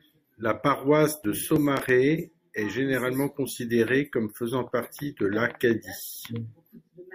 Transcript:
La paroisse de Saumarez est généralement considérée comme faisant partie de l'Acadie.